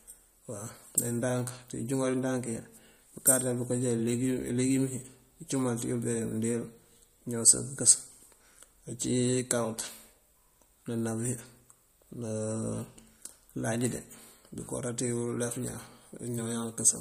waw. Meendank ţí unjúŋar ndankiyi bakáaţá buka jee ileengum iyi icumal ţiyel mëëndeeyël iñawës këënkës uncí karot, navet ná láaj dí dëkoo wara ţí uleef iñaan arondú ñaw iñaan këënkës.